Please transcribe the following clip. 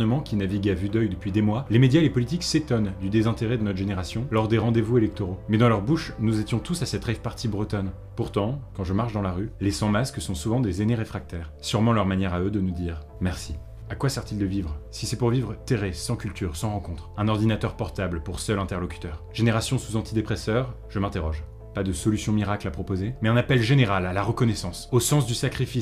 qui navigue à vue d'œil depuis des mois, les médias et les politiques s'étonnent du désintérêt de notre génération lors des rendez-vous électoraux. Mais dans leur bouche, nous étions tous à cette rave partie bretonne. Pourtant, quand je marche dans la rue, les sans-masques sont souvent des aînés réfractaires. Sûrement leur manière à eux de nous dire merci. À quoi sert-il de vivre Si c'est pour vivre terré, sans culture, sans rencontre. Un ordinateur portable pour seul interlocuteur. Génération sous antidépresseur je m'interroge pas de solution miracle à proposer, mais un appel général à la reconnaissance, au sens du sacrifice